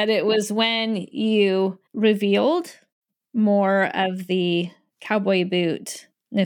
But it was when you revealed more of the cowboy boot